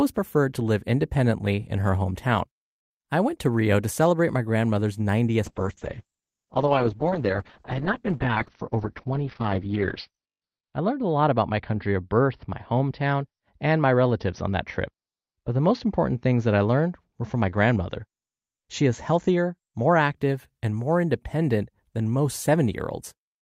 always preferred to live independently in her hometown. I went to Rio to celebrate my grandmother's 90th birthday. Although I was born there, I had not been back for over 25 years. I learned a lot about my country of birth, my hometown, and my relatives on that trip. But the most important things that I learned were from my grandmother. She is healthier, more active, and more independent than most 70 year olds.